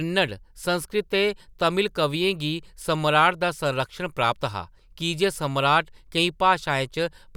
कन्नड़, संस्कृत ते तमिल कवियें गी सम्राट दा संरक्षण प्राप्त हा, की जे सम्राट केईं भाशाएं च